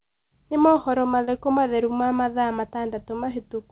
ni mohoro marĩkũ matheru ma mathaa matandatu mahituku